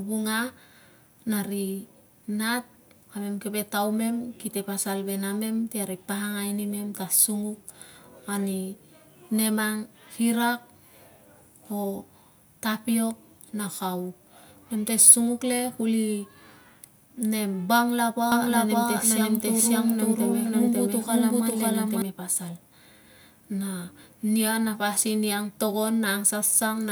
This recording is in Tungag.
vunga na ri nat, kamem keve taumem kite pasal ve namem ti kari pakangai nimem ta sunguk ani nem ang kirak o tapiok na kau. Nem te sunguk le kuli nem bang lava na nem te siang turung, nem te ngumputuk a laman na nem te me pasal nia na pasin i angtogon, i angsang na